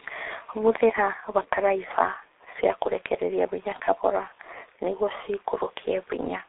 Hũthĩra bataraitha cia kũrekereria hinya kahora nĩguo ciikũrũkie hinya